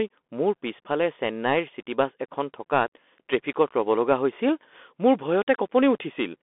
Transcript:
মোৰ পিছফালে চেন্নাইৰ চিটি বাছ এখন থকাত ট্ৰেফিকত ৰ'ব লগা হৈছিল, মোৰ ভয়তে কঁপনি উঠিছিল।